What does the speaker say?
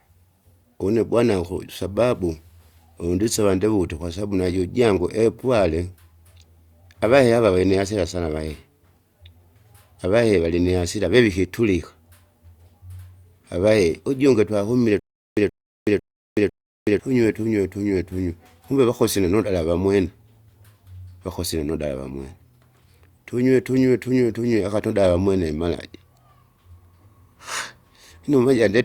Une bwana uku sababu, undisova ndiwute kwasababu najujangu epwale, avahehe ava vaini hasira sana avahehe, avahehe valinihasira vevikitulika, avahehe ujungi twahumile tunywe tunywe tunywe tunywe, kumbe wakosene nundala vamwene, vakosene nundala vamwene. Tunywe tunywe tunywe tunywe akati undala wamwene mmalaja lino uvaja ndeti